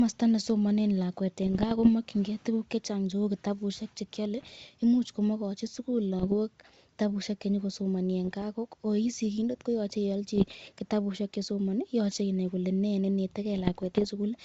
komosto nesomonen lakwet en kaa komokying'e tukuk chechang cheuu kitabushek chekiole, imuch komokochi sukul lokok kitabushek chenyokosomoni en kaa ko koisikindet koyoche iolchi kitabushek chesomoni, yoche inaii kolee nee nenetekee lakwet en sukul